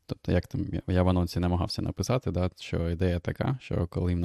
Тобто, як там я в анонсі намагався написати, да, що ідея така, що коли в